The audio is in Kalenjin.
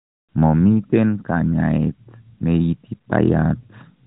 momiten kanyaet neititayat